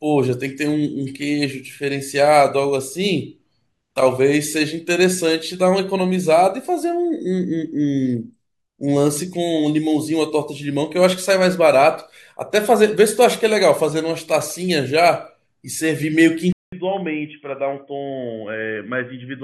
pô, já tem que ter um, um queijo diferenciado, algo assim. Talvez seja interessante dar uma economizada e fazer um, um, um, um- um lance com um limãozinho, uma torta de limão, que eu acho que sai mais barato. Até fazer, vê se tu acha que é legal, fazer umas tacinhas já e servir meio que individualmente para dar um tom é, mais